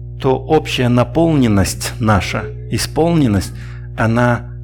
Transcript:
то общая наполненность наша, исполненность, она